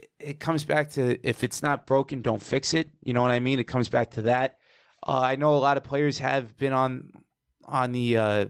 it, comes back to if it's not broken, don't fix it. You know what I mean? It comes back to that. Uh, I know a lot of players have been on on the uh,